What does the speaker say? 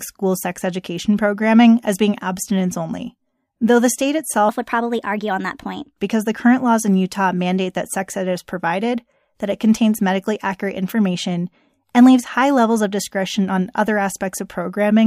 school sex education programming as being abstinence only, though the state itself would probably argue on that point because the current laws in Utah mandate that sex ed is provided, that it contains medically accurate information, and leaves high levels of discretion on other aspects of programming